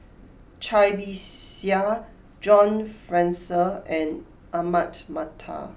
Cai Bixia John Fraser and Ahmad Mattar